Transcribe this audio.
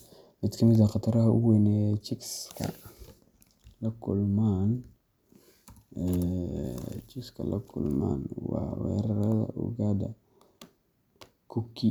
ka mid ah khataraha ugu weyn ee chickska la kulmaan waa weerarada ugaadha.